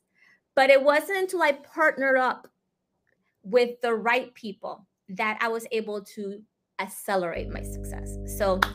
but it wasn't until I partnered up with the right people that I was able to accelerate my success. So